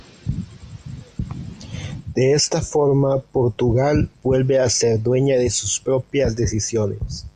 De esta forma Portugal vuelve a ser dueña de sus propias decisiones.